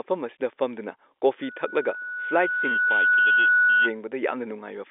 ꯃꯐꯝ ꯑꯁꯤꯗ ꯐꯝꯗꯨꯅ ꯀꯣꯐꯤ ꯊꯛꯂꯒ ꯐ꯭ꯂꯥꯏꯠꯁꯤꯡ ꯄꯥꯏꯈꯤꯕꯗꯨ ꯌꯦꯡꯕꯗ ꯌꯥꯝꯅ ꯅꯨꯡꯉꯥꯏꯕ